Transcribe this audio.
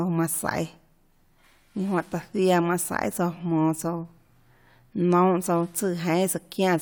manã saiê ninâ juáhã taã ziaã manã saiê guiohà tsouã jmonå tsouãnounhå tsouã tsùã jeinhâ tsùhå çiánã